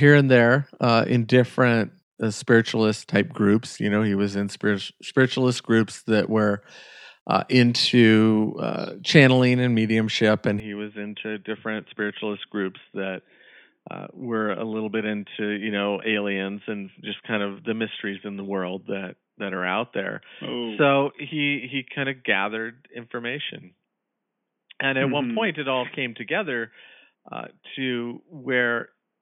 here and there uh, in different uh, spiritualist type groups. You know, he was in spirit- spiritualist groups that were uh, into uh, channeling and mediumship, and he was into different spiritualist groups that uh, were a little bit into you know aliens and just kind of the mysteries in the world that that are out there. Oh. So he he kind of gathered information. And at mm-hmm. one point, it all came together uh, to where